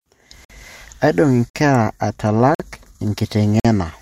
Aidong nkera atalang enkitengena.